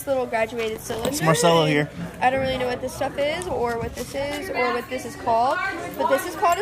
little graduated cylinder. It's Marcelo here. I don't really know what this stuff is, or what this is, or what this is called, but this is called a